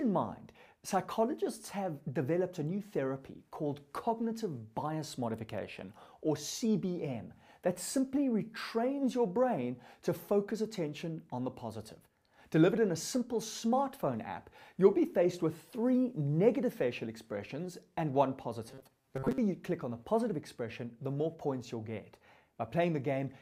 in mind, Psychologists have developed a new therapy called cognitive bias modification, or CBM, that simply retrains your brain to focus attention on the positive. Delivered in a simple smartphone app, you'll be faced with three negative facial expressions and one positive. The quicker you click on the positive expression, the more points you'll get. By playing the game,